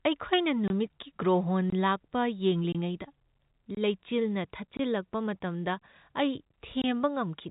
ꯑꯩꯈꯣꯏꯅ ꯅꯨꯃꯤꯠꯀꯤ ꯒ꯭ꯔꯣꯍꯣꯟ ꯂꯥꯛꯄ ꯌꯦꯡꯂꯤꯉꯩꯗ ꯂꯩꯆꯤꯜꯅ ꯊꯠꯆꯤꯜꯂꯛꯄ ꯃꯇꯝꯗ ꯑꯩ ꯊꯦꯝꯕ ꯉꯝꯈꯤꯗꯦ꯫